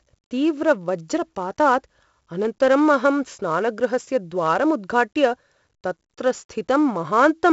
तीव्रवज्रपातात् अनन्तरं अहं स्नानगृहस्य द्वारं उद्घाट्य तत्र स्थितं महान्तं